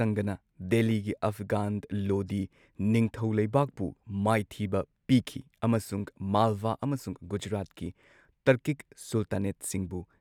ꯁꯪꯒꯥꯅ ꯗꯦꯜꯂꯤꯒꯤ ꯑꯐꯘꯥꯟ ꯂꯣꯗꯤ ꯅꯤꯡꯊꯧꯂꯩꯕꯥꯛꯄꯨ ꯃꯥꯏꯊꯤꯕ ꯄꯤꯈꯤ ꯑꯃꯁꯨꯡ ꯃꯥꯜꯋꯥ ꯑꯃꯁꯨꯡ ꯒꯨꯖꯔꯥꯠꯀꯤ ꯇꯔꯀꯤꯛ ꯁꯨꯜꯇꯥꯅꯦꯠꯁꯤꯡꯕꯨ